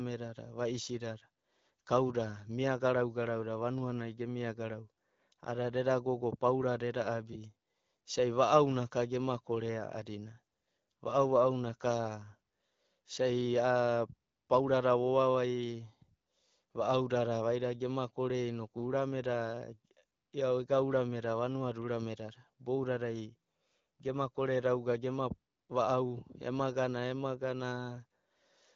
dada, vaisi dada, kau da mi garau garau da vanua nai gemia garau garau a’adada ela gogo paura da eda abi isai va’au na ka gema korea a. adina. va’au na ka isai a’a pawa da vovavai va’am dada vaid gema kora n oku, urame da ia ega vanua de urema dada boudada, gema kore dauga gema va’au ema gana, ema gana